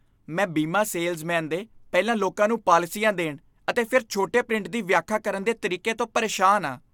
ਮੈਂ ਬੀਮਾ ਸੇਲਜ਼ਮੈਨ ਦੇ ਪਹਿਲਾਂ ਲੋਕਾਂ ਨੂੰ ਪਾਲਿਸੀਆਂ ਦੇਣ ਅਤੇ ਫਿਰ ਛੋਟੇ ਪ੍ਰਿੰਟ ਦੀ ਵਿਆਖਿਆ ਕਰਨ ਦੇ ਤਰੀਕੇ ਤੋਂ ਪਰੇਸ਼ਾਨ ਹਾਂ।